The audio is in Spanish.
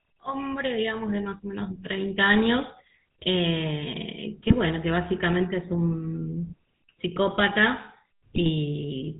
hombre, digamos, de más o menos 30 años, eh, que bueno, que básicamente es un psicópata y